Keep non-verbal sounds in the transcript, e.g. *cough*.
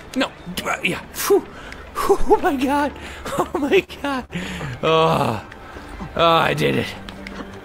No. Yeah. Whew. *laughs* Oh my god. Oh my god. Oh. Oh, I did it.